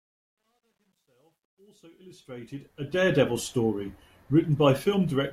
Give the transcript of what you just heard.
Quesada himself also illustrated a "Daredevil" story written by film